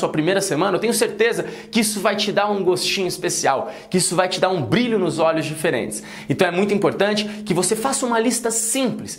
sua primeira semana, eu tenho certeza que isso vai te dar um gostinho especial, que isso vai te dar um brilho nos olhos diferentes. Então, é muito importante que você faça uma lista simples.